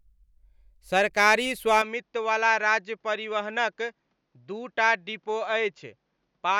सरकारी स्वामित्ववला राज्य परिवहनक दू टा डिपो अछि,